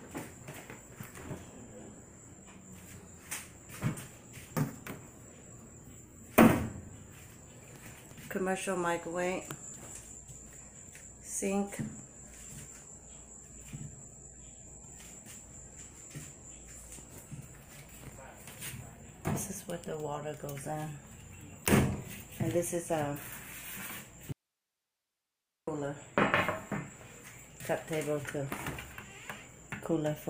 Commercial microwave. Sink. this is where the water goes in. And this is a, um, cooler, cup table too. Cooler for